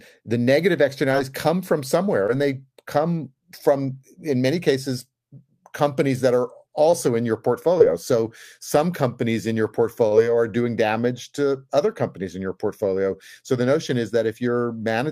the negative externalities come from somewhere and they come from in many cases companies that are also in your portfolio. So some companies in your portfolio are doing damage to other companies in your portfolio. So the notion is that if you're managing